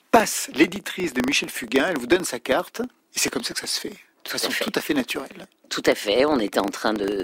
Passe l'éditrice de Michel Fugain, elle vous donne sa carte, et c'est comme ça que ça se fait de façon tout à, fait naturel. Tout à fait. On était en train de,